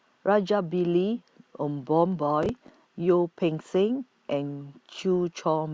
Rajabali Peng Seng and Chew Chor